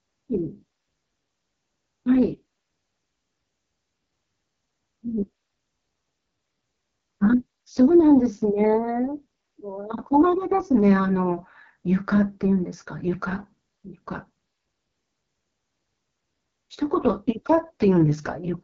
い。うんあ、そうなんですね。憧れですね。あの、床っていうんですか。床。床。一言、床って言うんですか床。